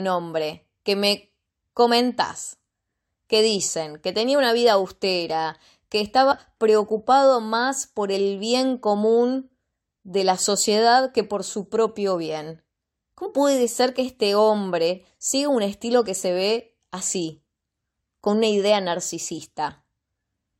un hombre que me comentas, que dicen que tenía una vida austera, que estaba preocupado más por el bien común de la sociedad que por su propio bien. ¿Cómo puede ser que este hombre siga un estilo que se ve así, con una idea narcisista?